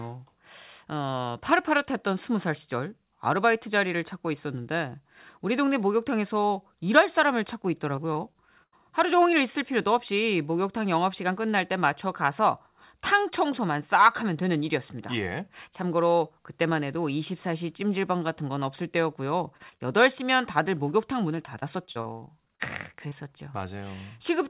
어, 파릇파릇했던 스무 살 시절 아르바이트 자리를 찾고 있었는데 우리 동네 목욕탕에서 일할 사람을 찾고 있더라고요. 하루 종일 있을 필요도 없이 목욕탕 영업 시간 끝날 때 맞춰 가서 탕 청소만 싹 하면 되는 일이었습니다. 예. 참고로 그때만 해도 24시 찜질방 같은 건 없을 때였고요. 8시면 다들 목욕탕 문을 닫았었죠. 그랬었죠. 맞아요. 시급도